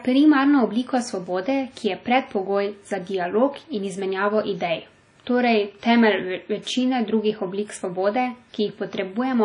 primarno obliko svobode, ki je predpogoj za dialog in izmenjavo idej, torej temelj večine drugih oblik svobode, ki jih potrebujemo